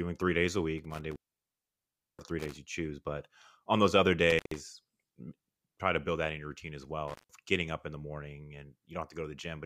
doing three days a week you choose but on those other days try to build that in your routine as well getting up in the morning and you don't have to go to the gym but